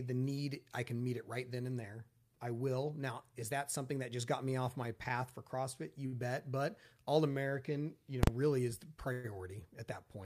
the need i can meet it right then and there i will now is that something that just got me off my path for crossfit you bet but all american you know really is the priority at that point